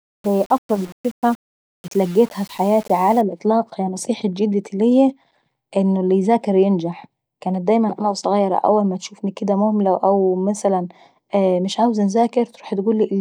افضل نصيحة اتلقيتها في حياتي على الاطلاق هي نصيحة جدتي ليي "اللي يذاكر ينجح". كانت دايما وانا وظغيرة اول متشوفني كديه مهملة او مثلا او مش عاوزة انذاكر اتقولي اللي